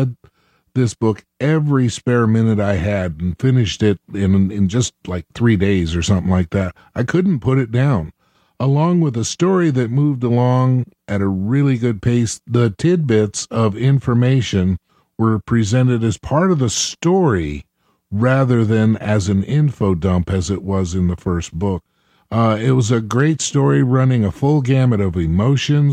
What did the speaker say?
this book every spare minute I had and finished it in, in just like three days or something like that. I couldn't put it down, along with a story that moved along at a really good pace. The tidbits of information were presented as part of the story rather than as an info dump as it was in the first book. Uh, it was a great story running a full gamut of emotions.